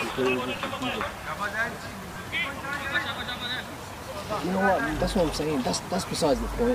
You know what, that's what I'm saying, that's that's besides the point.